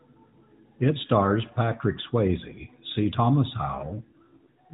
It stars Patrick Swayze, C. Thomas Howell,